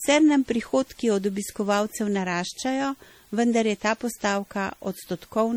Sicer nam prihodki od obiskovalcev naraščajo, vendar je ta postavka odstotkovno